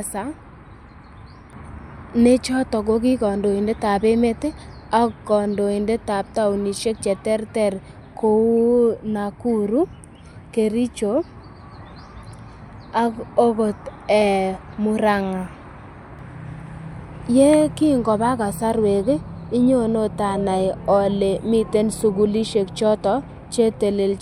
nechoto ko kikandoindet ap emet ak kandoindet ap taonishek che terter kou Nakuru, kericho ak okot muranga yekingopa kosorwek nyonot anai ale miten sukulishek choto chetelelchini